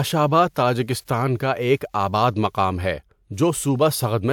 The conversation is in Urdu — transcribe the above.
آشابہ تاجکستان کا ایک آباد مقام ہے جو صوبہ سغد میں